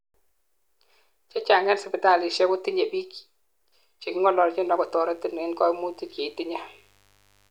chechang en sipitalisiek kotinyei biik chekingololjin akotoretin en koimutik cheitinyei